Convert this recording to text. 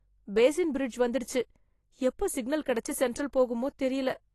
Basin Bridge வந்திருச்சு, எப்ப signal கெடச்சு சென்ட்ரல் போகுமோ தெரியல.